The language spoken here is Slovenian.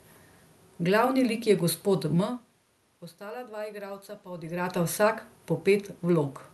Glavni lik je gospod M, ostala dva igralca pa odigrata vsak po pet vlog.